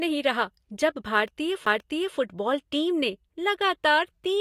नहीं रहा जब भारतीय फुटबॉल टीम ने लगातार तीन